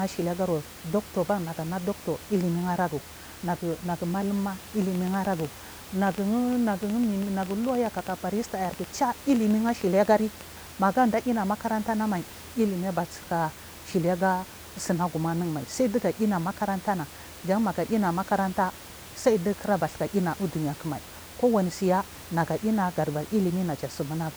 ashiliagari wu dortor aban managana doctor ilimin gar a gun a gum alum ma ilimin aragu nagun loya kaka barista ku chya ilimin ngashiliagary magan da luna makaranta namai ilimi balhka shiliga sunagum nan um mai sai duga luna ma karan tana maga luna makaranta saiy dugu kuru balhik iuna mai kuwami suya nga luna gadu bar ilimi naja su muna